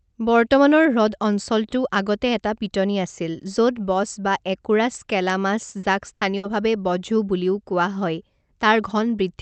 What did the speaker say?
বৰ্তমানৰ হ্ৰদ অঞ্চলটো আগতে এটা পিটনি আছিল, য'ত বচ বা একোৰাচ কেলামাচ যাক স্থানীয়ভাৱে বঝো বুলিও কোৱা হয়, তাৰ ঘন বৃদ্ধি